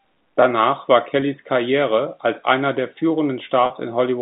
Danach war Kellys Karriere als einer der führenden Stars in Hollywood